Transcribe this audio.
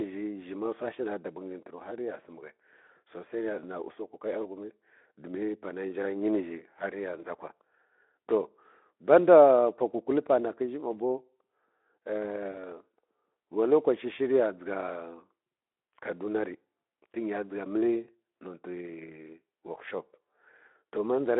zhi zhi ma wsa shiw na ra dab ghənyi ghə tə nuwi har rə ya səm ghəya so dai rə ya ɗan usako ka yanigha in domin panə nda nyi ni zhi har rə dʒa kwa to band pwa kukul pana ghə zhi ma boo wa lokace shi rə ya dʒiga kaduna rə tə ghə nya dʒiga məl nin fə wakshop to ma dʒa